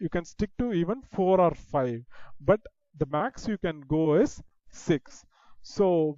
you can stick to even four or five. But the max you can go is six. So